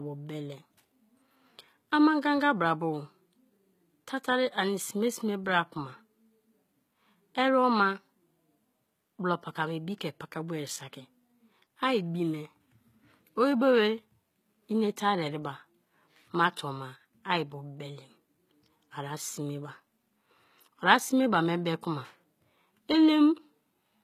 obu bele ama ganga bra bo tatari ani sme sme bra kma, erema blo paka ibim ke paka boa saki ai ibim me o yio be inete a ere ba; ma tuo ma i bu belem ari sme ba; a ra sme ba me kuma elem